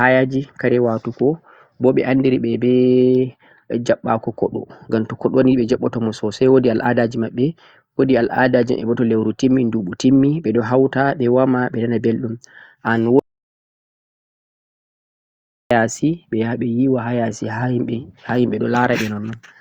kayaji ,kare watugo bo ɓe ɗo andiri ɓe be jaɓɓa'ku koɗo, gan to koɗo wari ni ɓe ɗo jaɓɓoto mo sosai. Wo'di al'adaji maɓɓe bo to leuru timmi, nduɓu timmi, ɓe ɗo hauta ɓe woma ɓe nana belɗum, wo'di ya'si, ɓe yaha ɓe yiwa ha ya'si ha himɓe ɗo la'ra ɓe nonnon.